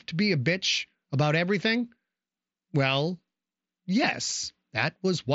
to be a bitch about everything? Well, yes, that was